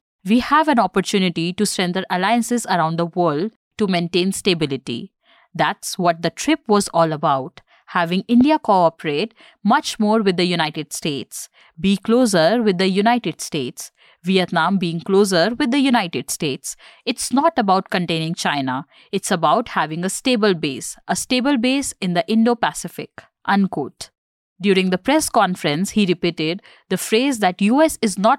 We have an opportunity to strengthen alliances around the world to maintain stability. That's what the trip was all about having India cooperate much more with the United States, be closer with the United States, Vietnam being closer with the United States. It's not about containing China, it's about having a stable base, a stable base in the Indo Pacific. Unquote. During the press conference, he repeated the phrase that US is not